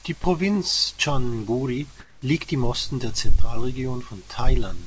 Die Provinz Chon Buri liegt im Osten der Zentralregion von Thailand.